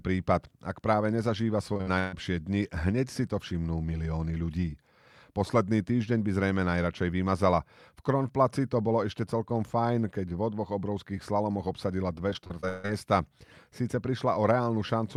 prípad. Ak práve nezažíva svoje najlepšie dni, hneď si to všimnú milióny ľudí. Posledný týždeň by zrejme najradšej vymazala. V Kronplaci to bolo ešte celkom fajn, keď vo dvoch obrovských slalomoch obsadila dve štvrté miesta. Sice prišla o reálnu šancu